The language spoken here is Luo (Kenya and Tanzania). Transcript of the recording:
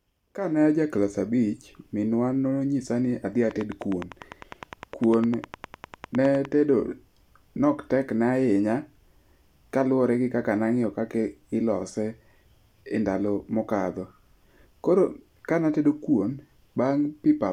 Ka naja klas abich, minwa nony'isa ni adhi ated kuon. Kuon ne tedo ok tekna ahinya kaluwore gi kaka nang'iyo kaka ilose e ndalo mokadho. Koro kanatedo kuon, bang' pi